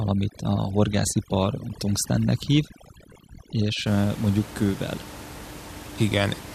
amit a horgászipar tungstennek hív, és mondjuk kővel. Igen,